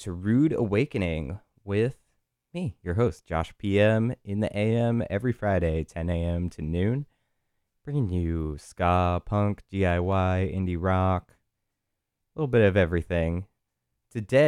to Rude Awakening with me, your host, Josh PM, in the AM every Friday, 10 a.m. to noon, bringing you ska, punk, DIY, indie rock, a little bit of everything. Today,